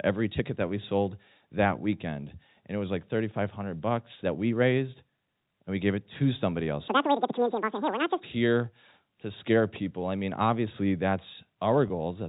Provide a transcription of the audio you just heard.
every ticket that we sold that weekend. And it was like 3500 bucks that we raised and we gave it to somebody else. So that's a way to get the community involved saying, "Hey, we're not just here to scare people." I mean, obviously that's our goals. That's